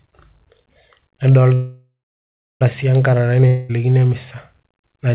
nadolita sii enkararai naitelekino emisa